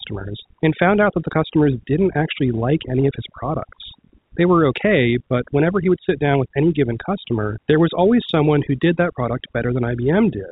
customers and found out that the customers didn't actually like any of his products. They were okay, but whenever he would sit down with any given customer, there was always someone who did that product better than IBM did,